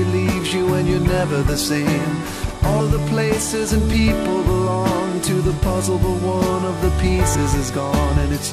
leaves you and you're never the same. All of the places and people belong to the puzzle, but one of the pieces is gone, and it's